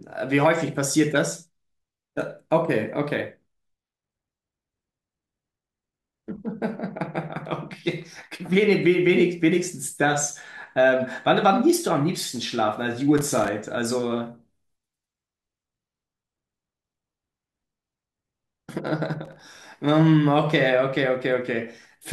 wie häufig passiert das? Ja, Okay, okay. Okay. Wenig, we- wenig, wenigstens das. Ähm, wann, wann gehst du am liebsten schlafen? Also die Uhrzeit. Also. Ähm, okay, okay, okay, okay. Für